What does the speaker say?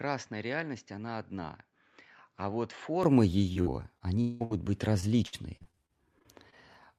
прекрасная реальность, она одна – а вот формы ее, они могут быть различные.